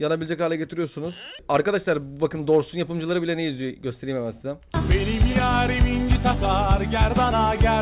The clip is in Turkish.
yanabilecek hale getiriyorsunuz. Arkadaşlar bakın Dorsun yapımcıları bile ne izliyor göstereyim hemen size. Benim yarim inci takar gerdana